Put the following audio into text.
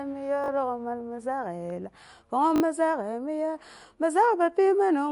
mi yoorokmal, mi zaak'əi laah, pangngoom mi zaak'əi mi. Yoorokmal. Mɨ zaak bapyi mɨ